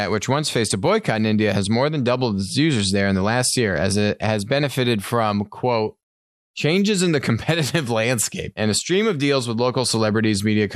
which once faced a boycott in India, has more than doubled its users there in the last year as it has benefited from, quote, changes in the competitive landscape and a stream of deals with local celebrities, media